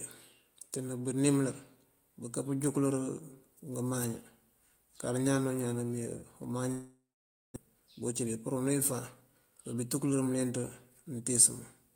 ţína bënimëlër búka pëjúkëlër ngëmaaña. Kara ñaano ñaan nëme umaaña ciwú cíbí pur unowí fáan bëbi túkëlër mëleenţ mëtíis muŋ,